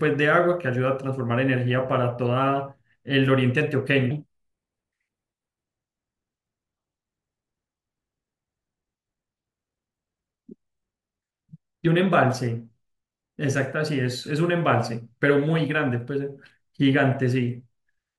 pues, de agua que ayuda a transformar energía para todo el oriente antioqueño. Y un embalse, exacto, así es, es un embalse, pero muy grande, pues eh, gigante, sí.